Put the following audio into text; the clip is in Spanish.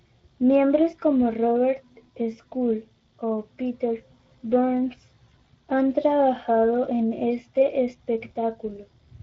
Miembros como Robert Scull o Peter Burns, han trabajado en este espectáculo.